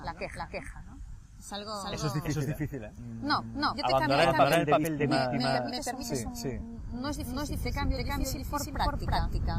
¿no? La queja, ¿no? Es algo... Eso es difícil, ¿eh? No, yo te abandonar cambio, el papel de víctima. Me, permites un... Sí. Mm, no es difícil, te cambio el difícil por práctica.